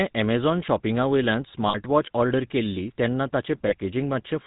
Amazon शॉपिंगावेल्यान smart watch order केल्ली तेन्ना ताचे पॅकेजींग मातशें